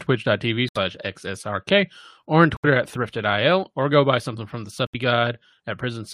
twitch.tv slash XSRK or on Twitter at thriftedil or go buy something from the Suppy God at Prison